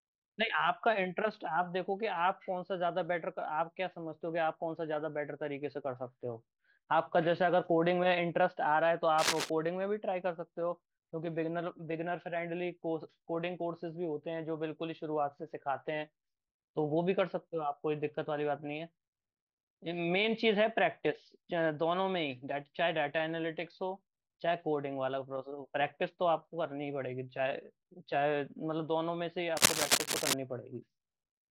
नहीं आपका इंटरेस्ट आप देखो कि आप कौन सा ज्यादा बेटर आप क्या समझते हो कि आप कौन सा ज्यादा बेटर तरीके से कर सकते हो आपका जैसे अगर कोडिंग में इंटरेस्ट आ रहा है तो आप कोडिंग में भी ट्राई कर सकते हो क्योंकि beginner beginner friendly coding courses भी होते हैं जो बिल्कुल ही शुरुआत से सिखाते हैं तो वो भी कर सकते हो आप कोई दिक्कत वाली बात नहीं है मेन चीज है प्रैक्टिस दोनों में ही dat- चाहे डाटा एनालिटिक्स हो चाहे कोडिंग वाला प्रोसेस प्रैक्टिस तो आपको करनी ही पड़ेगी चाहे चाहे मतलब दोनों में से ही आपको प्रैक्टिस तो करनी पड़ेगी